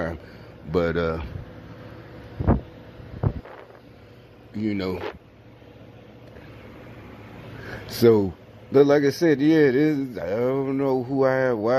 but uh, you know, so. But like I said, yeah, it is. I don't know who I,